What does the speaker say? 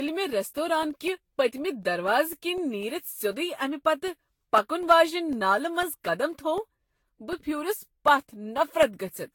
مےٚ ریستوران کہ پٔتۍمہ دروازٕ کنۍ نیرتھ سیوٚدُے امہ پتہٕ پکن واجنہ نالہ منٛز قدم تھوو، بہ پھیورس پتھ نفرت گژھتھ۔